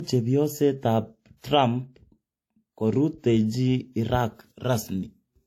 chepyoset ab Trump koruteji Iraq rasmi.